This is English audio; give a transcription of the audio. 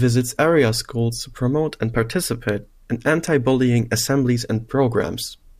visits area schools to promote and participate in anti-bullying assemblies and programs.